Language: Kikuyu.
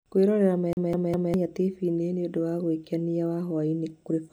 Kũrora mathekania tibii-inĩ nĩ ũndũ wa gwĩkenia wa hwaiinĩ kũrĩ